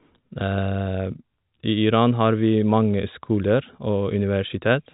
I Iran har vi mange skoler og universitet.